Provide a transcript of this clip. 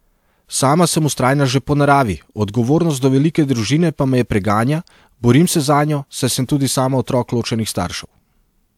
Sama sem vztrajna že po naravi, odgovornost do velike družine pa me preganja, borim se zanjo, saj sem tudi sama otrok ločenih staršev.